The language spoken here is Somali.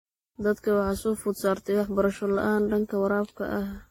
Dadka waxaa soo food saartay waxbarasho la�aan dhanka waraabka ah.